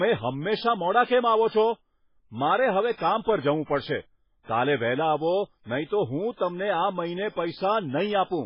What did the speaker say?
હંમેશા મોડા કેમ આવો છો? મારે હવે કામ પર જવું પડશે! કાલે વહેલા આવો, નહીં તો હું તમને આ મહિને પૈસા નહીં આપું.